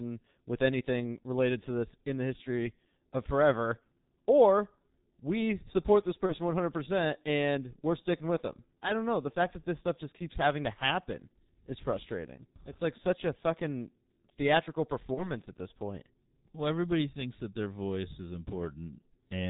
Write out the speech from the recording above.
with anything related to this in the history of forever or we support this person 100% and we're sticking with them i don't know the fact that this stuff just keeps having to happen is frustrating it's like such a fucking theatrical performance at this point well everybody thinks that their voice is important